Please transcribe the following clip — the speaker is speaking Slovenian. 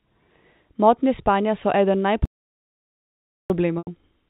Motnje spanja so eden problemov.